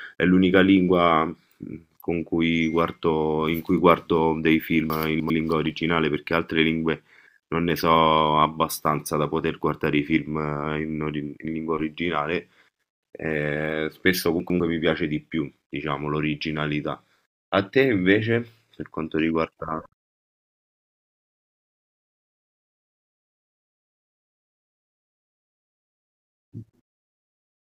è l'unica lingua mh, con cui guardo, in cui guardo dei film in lingua originale, perché altre lingue non ne so abbastanza da poter guardare i film eh, in ori- in lingua originale eh, spesso comunque mi piace di più, diciamo, l'originalità. A te invece, per quanto riguarda...